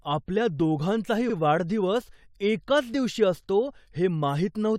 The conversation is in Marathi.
आपल्या दोघांचाही वाढदिवस एकाच दिवशी असतो हे माहित नव्हतं